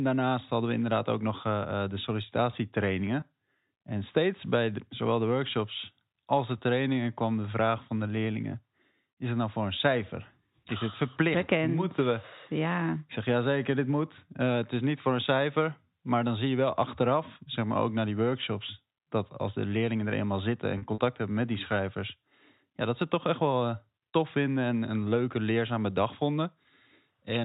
daarnaast hadden we inderdaad ook nog eh, eh, de sollicitatietrainingen. En steeds bij zowel de workshops als de trainingen kwam de vraag van de leerlingen: is het nou voor een cijfer? Is het verplicht? Moeten we? Ja. Ik zeg ja, zeker, dit moet. Eh, het is niet voor een cijfer, maar dan zie je wel achteraf, zeg maar ook naar die workshops, dat als de leerlingen er eenmaal zitten en contact hebben met die schrijvers, ja, dat ze het toch echt wel tof vinden en een leuke, leerzame dag vonden. En